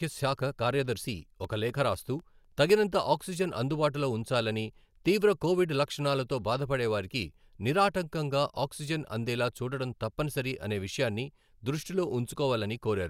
శాఖ కార్యదర్శి ఒక లేఖ రాస్తూ, తగినంత ఆక్సిజెన్ అందుబాటులో ఉంచాలని, తీవ్ర కోవిడ్ లక్షణాలతో బాధపడేవారికి నిరాటంకంగా ఆక్సిజెన్ అందేలా చూడటం తప్పనిసరి అనే విషయాన్ని దృష్టిలో ఉంచుకోవాలని కోరారు.